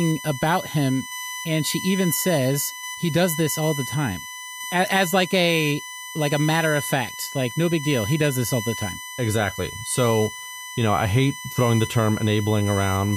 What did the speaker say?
about him, and she even says he does this all the time as, as like a like a matter of fact, like no big deal. He does this all the time. Exactly. So, you know, I hate throwing the term enabling around